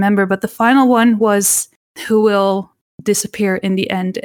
remember, but the final one was who will disappear in the end.